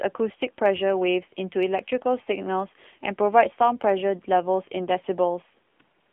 acoustic pressure waves into electrical signals and provides sound pressure levels in decibels